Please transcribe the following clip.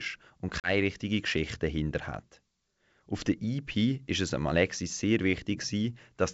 ist und keine richtige Geschichte dahinter hat. Auf der EP ist es Alexis sehr wichtig, dass